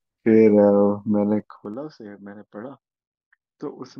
फिर अ, मैंने खोला उसे मैंने पढ़ा तो उसमें